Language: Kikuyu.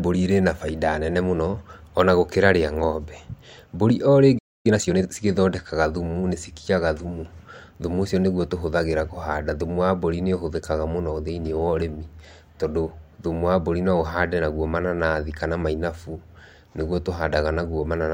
mbũri rĩna baita nene mũno ona gũkĩra rĩa ng'ombe, mbũri o rĩngĩ nĩ cigĩthondekaga thumu, nĩ cigĩkiaga thumu, thumu ũcio nĩguo tũhũthagĩra kũhanda, thumu wa mbũri nĩ ũhũthĩkaga mũno thĩinĩ wa ũrĩmi, tondũ thumu wa mbũri no ũhande naguo mananathi, kana Nĩguo tũhanda naguo mananathi